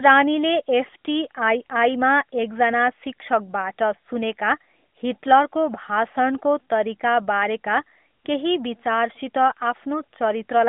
असरानीले एफटिआइआईमा एकजना शिक्षकबाट सुनेका हिटलरको भाषणको तरिका बारेका केही विचारसित आफ्नो चरित्रलाई